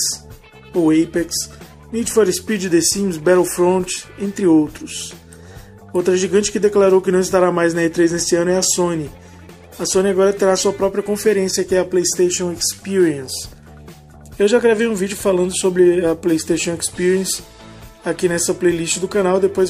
ou Apex, Need for Speed, The Sims, Battlefront, entre outros. Outra gigante que declarou que não estará mais na E3 neste ano é a Sony. A Sony agora terá sua própria conferência, que é a PlayStation Experience. Eu já gravei um vídeo falando sobre a PlayStation Experience aqui nessa playlist do canal, depois